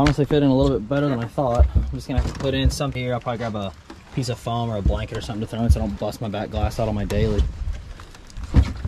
honestly fitting a little bit better than I thought. I'm just gonna have to put in something here. I'll probably grab a piece of foam or a blanket or something to throw in so I don't bust my back glass out on my daily.